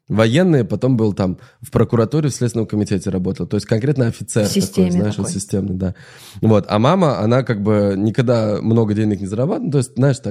Военные, а потом был там в прокуратуре, в Следственном комитете работал. То есть конкретно офицер такой, знаешь, такой. он системный, да. Вот. А мама, она как бы никогда много денег не зарабатывала. То есть, знаешь, так